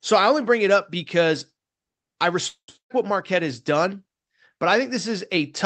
So I only bring it up because I respect what Marquette has done. But I think this is a tough